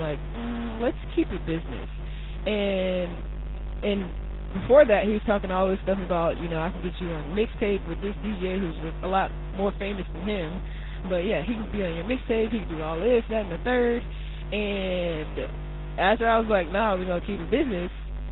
like mm, let's keep it business and and before that, he was talking all this stuff about, you know, I can get you on mixtape with this DJ who's a lot more famous than him. But yeah, he could be on your mixtape. He could do all this, that, and the third. And after I was like, nah, we're going to keep it business,